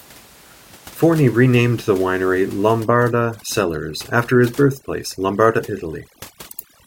Forni renamed the winery Lombarda Cellars after his birthplace; Lombarda Italy.